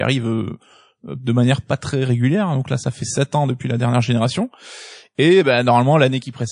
arrive euh, de manière pas très régulière. Donc là, ça fait 7 ans depuis la dernière génération. Et ben normalement, l'année qui précède,